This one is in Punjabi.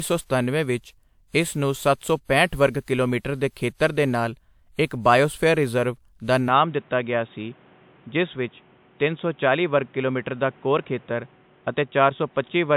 ਸੌ ਸਤੱਨਵੇਂ ਵਿੱਚ ਇਸ ਨੂੰ ਸੱਤ ਸੌ ਪੈਂਹਠ ਵਰਗ ਕਿਲੋਮੀਟਰ ਦੇ ਖੇਤਰ ਦੇ ਨਾਲ ਇੱਕ ਬਾਇਓਸਫੀਅਰ ਰਿਜ਼ਰਵ ਦਾ ਨਾਮ ਦਿੱਤਾ ਗਿਆ ਸੀ, ਜਿਸ ਵਿੱਚ ਤਿੰਨ ਸੌ ਚਾਲ਼ੀ ਵਰਗ ਕਿਲੋਮੀਟਰ ਦਾ ਕੋਰ ਖੇਤਰ ਅਤੇ ਚਾਰ ਸੌ ਪੱਚੀ ਵਰਗ